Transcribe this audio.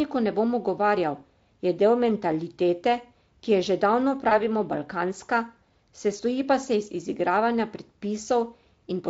ne bom ugovarjal, Je del mentalitete, ki ji že davno pravimo balkanska, sestoji pa se iz izigravanja predpisov in